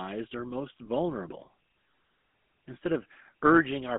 or most vulnerable. Instead of urging our